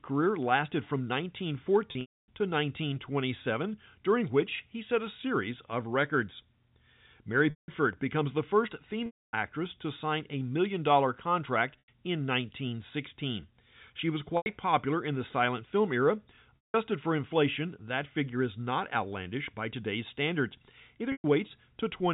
career lasted from 1914 to 1927, during which he set a series of records. Mary Pickford becomes the first female actress to sign a million dollar contract in 1916. She was quite popular in the silent film era. Adjusted for inflation, that figure is not outlandish by today's standards. It equates to